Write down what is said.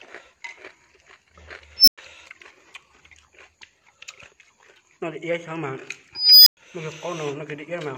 dễ thương mà nó cái con nó cái đĩa mà